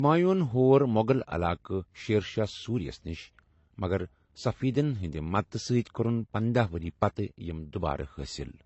ہمایوٗں ہن ہور مو٘غل علاقہٕ شیر شاہ سوری یس نِش، مگر صفویدَن ہٕنٛدِ مددتہٕ سۭتہِ کٔرِن پنداہَ ؤرۍ پتہٕ یِم دُوبارٕ حٲصِل۔